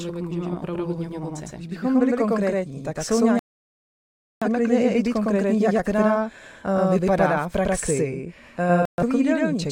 člověku můžeme opravdu hodně pomoct pomoci. Když bychom byli konkrétní, tak jsou nějaké klidně i být konkrétní, jak teda eh, vypadá v praxi eh, takový jídelníček